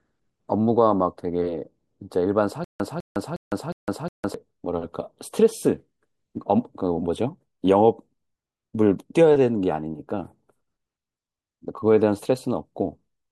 업무가 막 되게 진짜 일반 뭐랄까 스트레스, 업, 그 뭐죠? 영업을 뛰어야 되는 게 아니니까 그거에 대한 스트레스는 없고